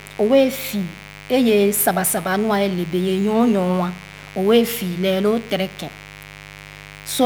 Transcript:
o wẹe̱ fii eye saba saba nu abee nua yoyo’a o wɛɛ fii lɛẹ loo terɛ ken so